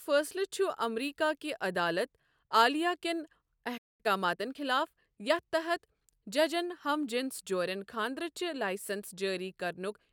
فٲصلہٕ چھ امریكہ كہِ عدالت عالیہ كین احكاماتن خلاف، یتھ تحت ججَن ہم جنس جورٮ۪ن خانٛدرٕچہِ لایسنس جٲری کرنک